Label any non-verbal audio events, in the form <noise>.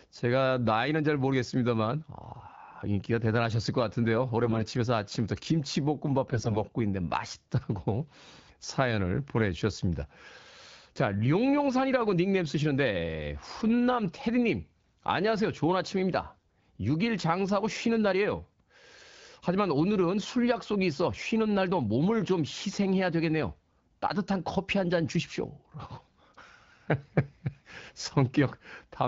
제가 나이는 잘 모르겠습니다만, 아, 인기가 대단하셨을 것 같은데요. 오랜만에 집에서 아침부터 김치볶음밥 해서 먹고 있는데 맛있다고 <laughs> 사연을 보내주셨습니다. 자, 룡룡산이라고 닉네임 쓰시는데, 훈남 테디님, 안녕하세요. 좋은 아침입니다. 6일 장사하고 쉬는 날이에요. 하지만 오늘은 술 약속이 있어 쉬는 날도 몸을 좀 희생해야 되겠네요. 따뜻한 커피 한 잔 주십시오. 라고. <laughs> 성격